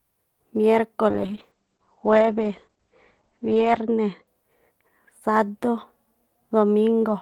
mierkole̱, juéves, vierne, sádó, domíngo̱.